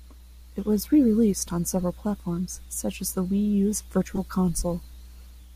It was re-released on several platforms, such as the Wii U's Virtual Console.